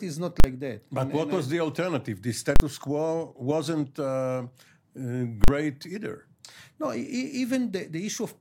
is not like that but and, what was uh, the alternative the status quo wasn't uh, uh, great either no e even the, the issue of